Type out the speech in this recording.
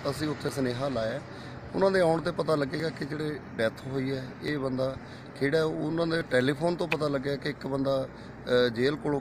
ਅਸੀਂ ਉੱਥੇ ਸਨੇਹਾ ਲਾਇਆ ਉਹਨਾਂ ਦੇ ਆਉਣ ਤੇ ਪਤਾ ਲੱਗੇਗਾ ਕਿ ਜਿਹੜੇ ਡੈਥ ਹੋਈ ਹੈ ਇਹ ਬੰਦਾ ਕਿਹੜਾ ਉਹਨਾਂ ਦੇ ਟੈਲੀਫੋਨ ਤੋਂ ਪਤਾ ਲੱਗਿਆ ਕਿ ਇੱਕ ਬੰਦਾ ਜੇਲ੍ਹ ਕੋਲੋਂ